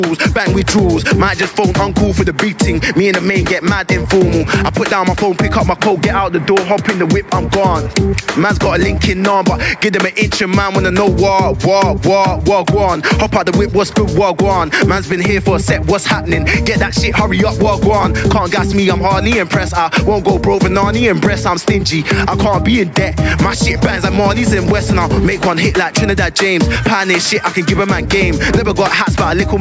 bank long withdrawals. Might just phone uncle for the beating. Me and the main get mad informal. I put down my phone, pick up my coat, get out the door, hop in the whip, I'm gone. Man's got a linking number, but give them an inch and man wanna know what, what, what, what, go on. Hop out the whip, what's good, what, go on. Man's been here for a set, what's happening? Get that shit, hurry up, what, on. Can't gas me, I'm hardly impressed. I won't go broke for nani, and breast, I'm stingy. I can't be in debt. My shit bands like Marley's and West, and I'll make one hit like Trinidad James. Pioneer shit, I can give a man game. Never got hats, but a little